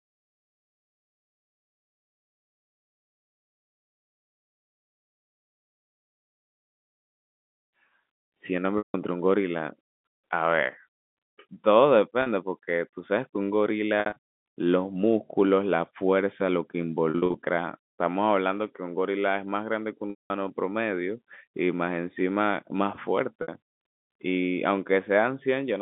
Si un hombre contra un gorila, a ver, todo depende porque tú sabes que un gorila, los músculos, la fuerza, lo que involucra, estamos hablando que un gorila es más grande que un humano promedio y más encima más fuerte. Y aunque sean 100, yo